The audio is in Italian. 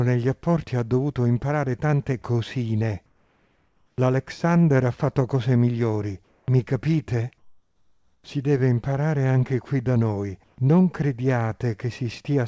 negli apporti ha dovuto imparare tante cosine. L'Alexander ha fatto cose migliori, mi capite? Si deve imparare anche qui da noi. Non crediate che si stia a